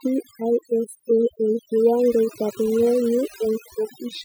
PISA eng kiwangoitab ngwony eng Proficiency